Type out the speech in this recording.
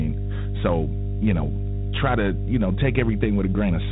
mean? So, you know, try to, you know, take everything with a grain of salt,